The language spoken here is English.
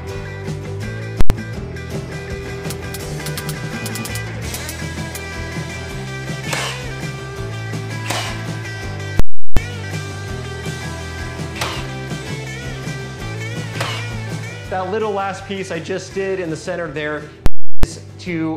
that little last piece I just did in the center there is to